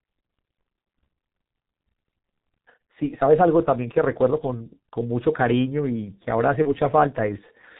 Sí, ¿sabes algo también que recuerdo con, con mucho cariño y que ahora hace mucha falta? Es